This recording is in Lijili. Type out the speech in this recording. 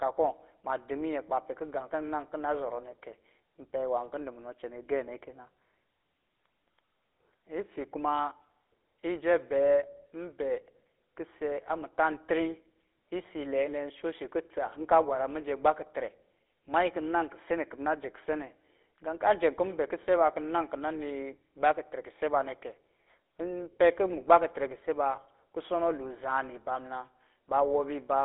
ka kɔ̄ ma di minyɛ kɔ̄ ba pɛ kin gā kɔ̄ naa kɔ̄ nna zɔrɔ nɛ kɛ. N pɛ nwā kɔ̄ n di munɛ cɛnɛ gɛɛ nɛ kɛ na. Isi kuma. ijɛ bɛɛ, n bɛ kise a mutantri. Isiilɛ nɛ, n sha si kutsa nka gwaram mijɛ gbakitrɛ, manyi kin na kise nɛ kin na jɛ kise nɛ. Gā ka jɛm kɔ̄ bɛ kise ba kɔ̄ nan kɔ̄ nna nii gbakitrɛ kise ba nɛ kɛ, n pɛ kɔ̄ mugbakitrɛ kise baa, kusono lo zaa niba muna. Baa wɔɔbii ba